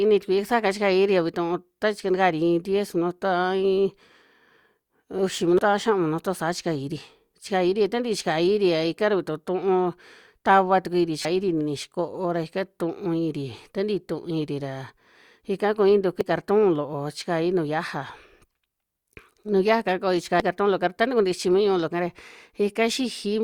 ini sti kui sa ja chi kai ri ra ví tu'u, ta nti ka ri iin dies minuto a ii, uxi a xa un minuto sa chi kai ri, chi kai ri ta nti chi kai ri ra ika ví tu tu'u ta va tu ku i ri chi kai ri ini xi ko'o ra ika tu'u i ri ta nti tu i ri ra. ika ku i nti ki kartu lo'o chi kai nu ya ja, nu ya ja ka koi chi kai kartu lo'o ka ta ntu kú nti chi mi ñu lo ka ra ika xi ji